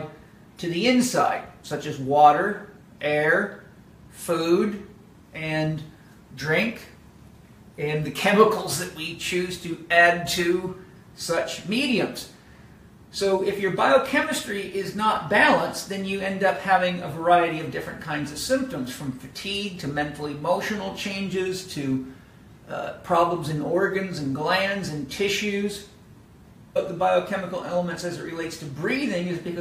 to the inside, such as water, air, food, and drink, and the chemicals that we choose to add to such mediums. So if your biochemistry is not balanced, then you end up having a variety of different kinds of symptoms, from fatigue to mental emotional changes to uh, problems in organs and glands and tissues. about the biochemical elements as it relates to breathing is because